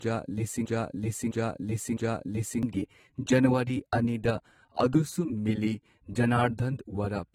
ꯀꯨꯝꯖꯥ ꯅꯤꯄꯥꯟꯒꯤ ꯖꯅꯨꯋꯥꯔꯤ ꯑꯅꯤꯗ ꯑꯗꯨꯁꯨꯃꯤꯜꯂꯤ ꯖꯅꯔꯙꯟ ꯋꯥꯔꯥ